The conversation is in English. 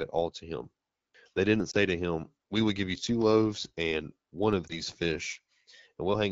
it all to him. They didn't say to him, We will give you two loaves and one of these fish, and we'll hang